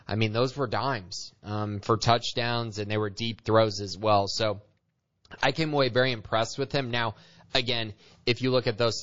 I mean, those were dimes um, for touchdowns, and they were deep throws as well. So I came away very impressed with him. Now, again, if you look at those